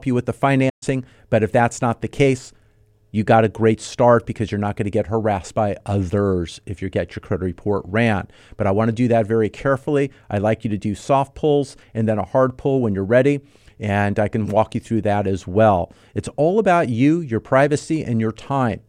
you with the financing. But if that's not the case, you got a great start because you're not going to get harassed by others if you get your credit report ran. But I want to do that very carefully. I'd like you to do soft pulls and then a hard pull when you're ready. And I can walk you through that as well. It's all about you, your privacy, and your time.